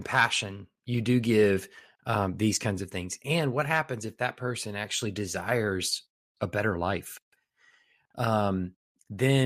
compassion. You do give um, these kinds of things. And what happens if that person actually desires a better life? Um, then